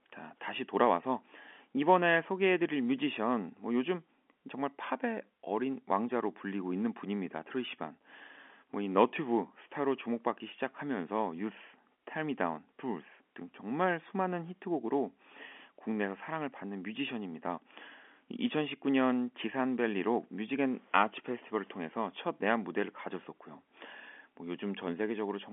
자, 다시 돌아와서 이번에 소개해드릴 뮤지션, 뭐 요즘 정말 팝의 어린 왕자로 불리고 있는 분입니다. 트로이 시반. 뭐 이 너튜브 스타로 주목받기 시작하면서 유스, 텔미다운, 풀스 등 정말 수많은 히트곡으로 국내에서 사랑을 받는 뮤지션입니다. 2019년 지산밸리로 뮤직앤 아츠 페스티벌을 통해서 첫 내한 무대를 가졌었고요. 뭐 요즘 전 세계적으로